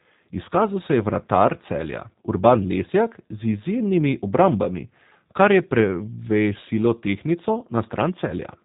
Izkazal se je vratar Celja Urban Lesjak z izjemnimi obrambami, kar je prevesilo tehtnico na stran Celja.